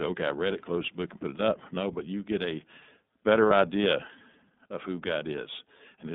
okay, I read it, close the book, and put it up. No, but you get a better idea of who God is and